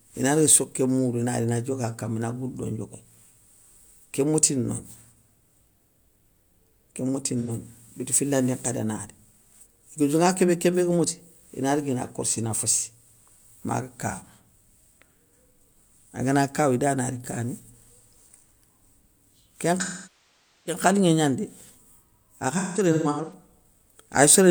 inada soké mourou ina ri ina dioga kama, ina gourdo ndioguéy, kén motini nogna, kén motini nogna. Bita filandi nkhadi anari, iga dionŋa kébé kébé ga moti, ina raga ina korssi ina féssi, maga kawa aganakawa idana ri kani. Kén nkha linŋé gnani dé, akhay soréné maro, ay soréné